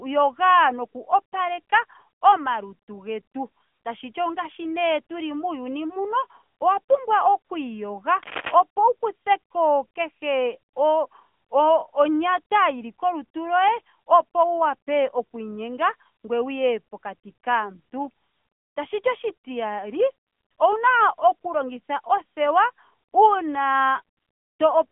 yoga noku opaleka omalutu getu. Tashiti ongaashi nee tuli muuyuni mbuno owa pumbwa okwiiyoga opo wu kutheko kehe o- o- onyata yili kolutu loye opo wu wape okwiinyenga ngoye wuye pokati kaantu. Tashiti oshitiyali. ouna okulongitha othewa uuna to